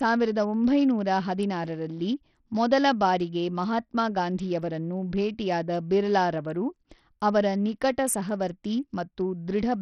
ಸಾವಿರದ ಒಂಬೈನೂರ ಹದಿನಾರರಲ್ಲಿ ಮೊದಲ ಬಾರಿಗೆ ಮಹಾತ್ಮ ಗಾಂಧಿಯವರನ್ನು ಭೇಟಿಯಾದ ಬಿರ್ಲಾರವರು, ಅವರ ನಿಕಟ ಸಹವರ್ತಿ ಮತ್ತು ದೃಢ